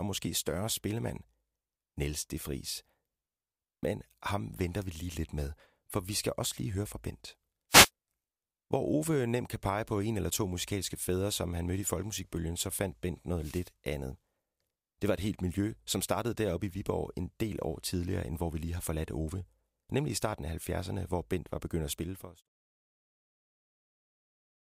og måske større spillemand, Niels de Fries. Men ham venter vi lige lidt med, for vi skal også lige høre fra Bent. Hvor Ove nemt kan pege på en eller to musikalske fædre, som han mødte i folkemusikbølgen, så fandt Bent noget lidt andet. Det var et helt miljø, som startede deroppe i Viborg en del år tidligere, end hvor vi lige har forladt Ove – nemlig i starten af 70'erne, hvor Bent var begyndt at spille for stofmisbrugere, der blandt sin egen bror,